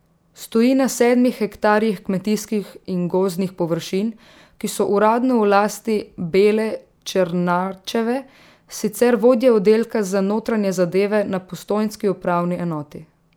Stoji na sedmih hektarjih kmetijskih in gozdnih površin, ki so uradno v lasti Bele Černačeve, sicer vodje oddelka za notranje zadeve na postojnski upravni enoti.